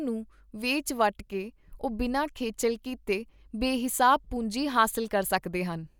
ਨੂੰ ਵੇਚ-ਵੱਟ ਕੇ ਉਹ ਬਿਨਾਂ ਖੇਚੱਲ ਕੀਤੇ ਬੇਹਿਸਾਬ ਪੂੰਜੀ ਹਾਸਲ ਕਰ ਸਕਦੇ ਹਨ.